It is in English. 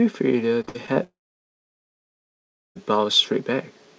failure they have bounced straight back